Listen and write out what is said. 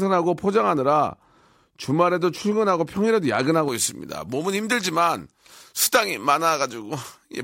생산하고 포장하느라 주말에도 출근하고 평일에도 야근하고 있습니다. 몸은 힘들지만 수당이 많아가지고 예,